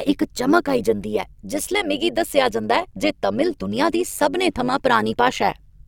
इक चमक आई जंदी ऐ जिसलै मिगी दस्सेआ जंदा ऐ जे तमिल दुनिया दी सभनें थमां पुरानी भाशा ऐ।